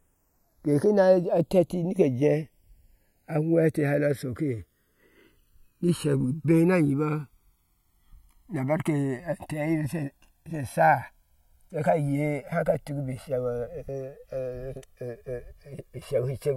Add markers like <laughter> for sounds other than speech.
te kenateti nike jee awhee ete shana shoki ni sheu bee nna nyibɔ na barke ante yir she she sháá aka ye haka tukibi sheu <hesitation> isheu shi cek